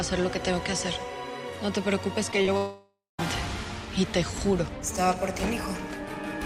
hacer lo que tengo que hacer. No te preocupes que yo voy adelante. Y te juro. Estaba por ti, hijo.